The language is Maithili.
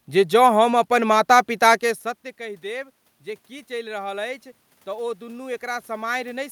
जे जँ हम अपन माता पिताकेँ सत्य कहि देब जे की चलि रहल अछि, तँ ओदुनू एकरा सम्हारि नहि